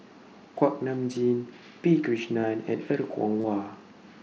Kuak Nam Jin P Krishnan and Er Kwong Wah